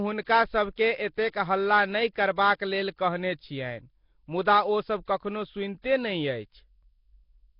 हुनका सभकेँ एतेक हल्ला नहि करबाक लेल कहने छियनि , मुदा ओसभ कखनो सुनिते नहि अछि।